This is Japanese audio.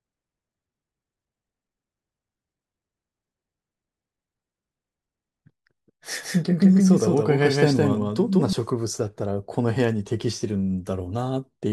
逆にそうだ、お伺いしたいのは、どんな植物だったらこの部屋に適してるんだろうなって